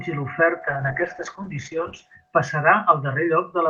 l'oferta en aquestes condicions passarà al darrer lloc de